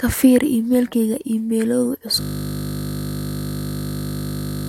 ka firi iimaylkayga iimaylo cusub